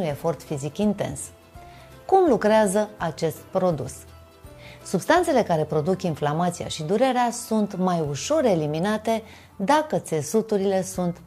efort fizic intens. Cum lucrează acest produs? Substanțele care produc inflamația și durerea sunt mai ușor eliminate dacă țesuturile sunt